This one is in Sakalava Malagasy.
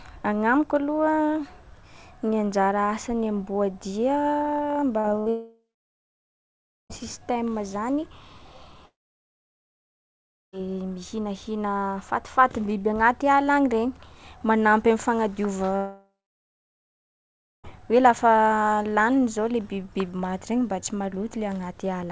Agnamiko aloha, gny anjara asan’ny amboadia mba ekôsistema zany, mihinahina fatifatim-biby agnaty ala agny regny. Manampy am'fagnadiova hoe lafa laniny zao le bibibiby maty regny mba tsy maloto le agnaty ala